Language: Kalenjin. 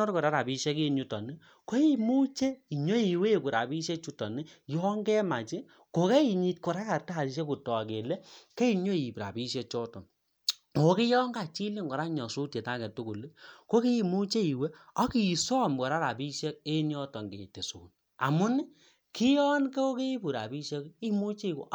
kora rapisiek en yutokoimuche inyoiwegu rapisiek chuton yon kemach kokerinyit kora kartasisiek kotook kele kerinyoib rapisichoton ako yon kachilin kora nyosutiet agetugul komuche iwe ak isom rapisiek en yoton ketesun amun kiyon kokeibu rapisiek imuchel iwe